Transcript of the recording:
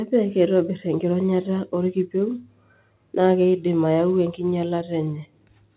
keitobir enkironyata toorkipieu naa keidim ayau enkinyialata enye.